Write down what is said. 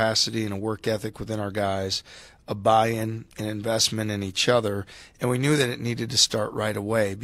capacity and a work ethic within our guys, a buy in, and investment in each other. And we knew that it needed to start right away